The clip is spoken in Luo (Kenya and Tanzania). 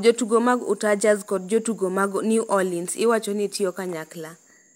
jotugo mag Utah Jazz kod jotugo mag New Orleans iwacho ni tiyo kanyakla